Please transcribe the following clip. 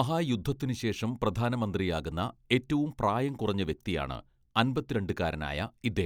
മഹായുദ്ധത്തിനു ശേഷം പ്രധാനമന്ത്രിയാകുന്ന ഏറ്റവും പ്രായം കുറഞ്ഞ വ്യക്തിയാണ് അൻപത്തിരണ്ടുകാരനായ ഇദ്ദേഹം